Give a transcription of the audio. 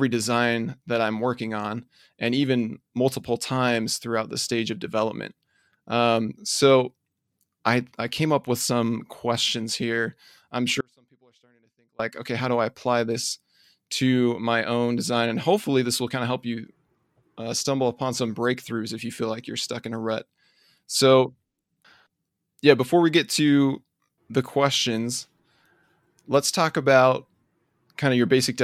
design that I'm working on, and even multiple times throughout the stage of development. Um, so, I I came up with some questions here. I'm sure like, okay, how do I apply this to my own design? And hopefully, this will kind of help you uh, stumble upon some breakthroughs if you feel like you're stuck in a rut. So, yeah, before we get to the questions let's talk about kind of your basic